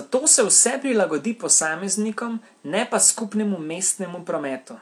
Zato se vse prilagodi posameznikom, ne pa skupnemu mestnemu prometu.